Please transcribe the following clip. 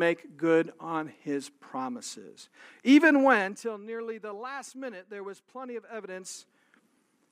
make good on his promises? Even when, till nearly the last minute, there was plenty of evidence